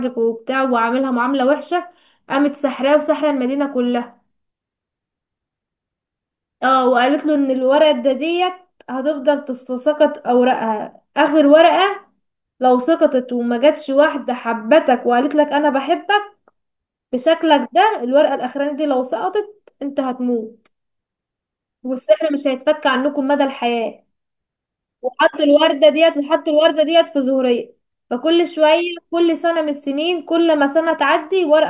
وبتاع وعاملها معاملة وحشة قامت سحراه وسحرة المدينة كلها اه وقالت له ان الورقة ده ديت هتفضل تتساقط اوراقها اخر ورقة لو سقطت وما جاتش واحدة حبتك وقالت لك انا بحبك بشكلك ده الورقة الاخرانية دي لو سقطت انت هتموت والسحر مش هيتفك عنكم مدى الحياة وحط الوردة ديت وحط الوردة ديت في زهرية فكل شوية كل سنة من السنين كل ما سنة تعدي ورقة